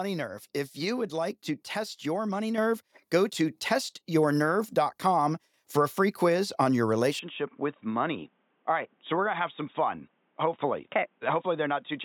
Nerve. If you would like to test your money nerve, go to testyournerve.com for a free quiz on your relationship with money. All right, so we're going to have some fun, hopefully. Okay. Hopefully, they're not too